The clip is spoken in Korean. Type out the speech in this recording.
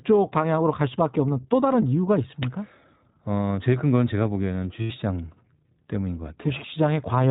그쪽 방향으로 갈 수밖에 없는 또 다른 이유가 있습니까? 어, 제일 큰 건 제가 보기에는 주식시장 때문인 것 같아요. 주식시장의 과열?